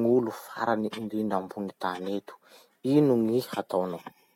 gn'olo farany indrindra ambony tany eto. Ino gny hataonao?